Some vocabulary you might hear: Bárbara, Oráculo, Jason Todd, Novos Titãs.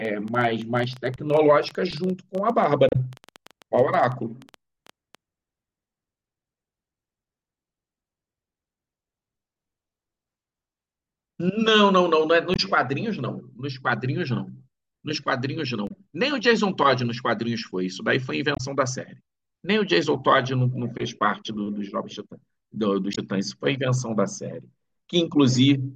mais, mais tecnológica, junto com a Bárbara, o Oráculo. Não, não, não, não é nos quadrinhos não. Nos quadrinhos não. Nos quadrinhos não. Nem o Jason Todd nos quadrinhos foi. Isso daí foi invenção da série. Nem o Jason Todd não, não fez parte do- dos Novos Titãs, do- dos Titãs. Isso foi invenção da série. Que inclusive,